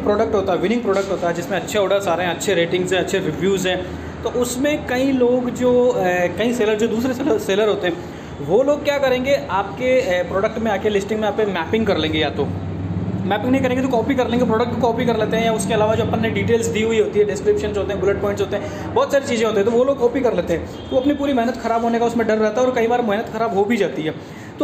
product होता है winning product होता है जिसमें अच्छे ऑर्डर्स आ रहे हैं अच्छे रेटिंग्स हैं अच्छे रिव्यूज़ हैं तो उसमें कई लोग जो कई सेलर जो दूसरे सेलर, सेलर होते हैं वो लोग क्या करेंगे आपके प्रोडक्ट में आके लिस्टिंग में आप मैपिंग कर लेंगे या तो मैपिंग नहीं करेंगे तो कॉपी कर लेंगे प्रोडक्ट को कॉपी कर लेते हैं या उसके अलावा जो अपन ने डिटेल्स दी हुई होती है डिस्क्रिप्शन होते हैं बुलेट पॉइंट्स होते हैं बहुत सारी चीज़ें होती है तो वो लोग कॉपी कर लेते हैं तो अपनी पूरी मेहनत खराब होने का उसमें डर रहता है और कई बार मेहनत खराब हो भी जाती है तो